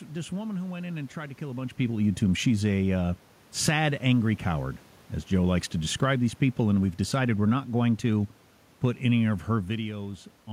this woman who went in and tried to kill a bunch of people at YouTube. She's a uh, sad, angry coward, as Joe likes to describe these people. And we've decided we're not going to put any of her videos